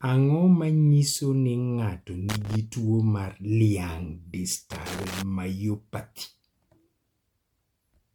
Ang�o ma nyiso ni ng�ato nigi tuo mar Laing distal myopathy?